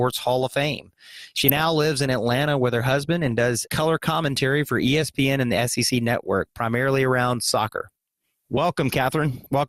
Hall of Fame. She now lives in Atlanta with her husband and does color commentary for ESPN and the SEC network, primarily around soccer. Welcome, Catherine. Welcome